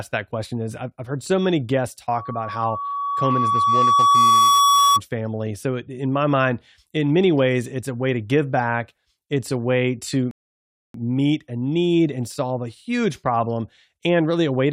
ask that question is I've, I've heard so many guests talk about how Komen is this wonderful community, this large family. So it, in my mind, in many ways, it's a way to give back. It's a way to meet a need and solve a huge problem and really a way